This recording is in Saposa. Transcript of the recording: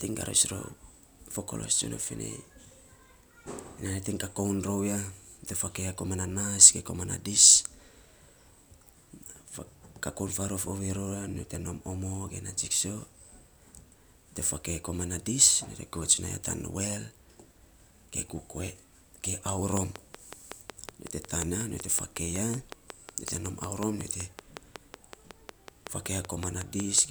nating garus rou fo kolos tsonyo finei, nyo nating kakoun rou ya, nyo te fakei koman, na nas, ge koman na dis. Kakoun faarof ovei rou ya nyo te nom omo ge na ziso, nyo te fakei ya koman na dis nyo te govets ya tan wel, ge kokuwe ge auom, nyo te tan na nyo te faakei ya, te nom aurom nyo te fakei ya koman na dis